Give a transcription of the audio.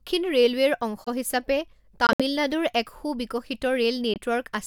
দক্ষিণ ৰে'লৱেৰ অংশ হিচাপে তামিলনাডুৰ এক সু বিকশিত ৰে'ল নেটৱৰ্ক